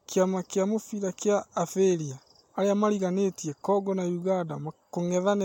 Kĩama kĩa mũbira kĩa Abiria: arĩa mariganĩtie Kongo na Ũganda kung'ethanĩra